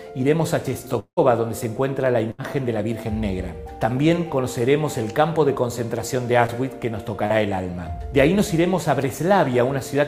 Iremos a Czestochowa, donde se encuentra la imagen de la Virgen Negra. También conoceremos el campo de concentración de Auschwitz que nos tocará el alma. De ahí nos iremos a Breslavia, una ciudad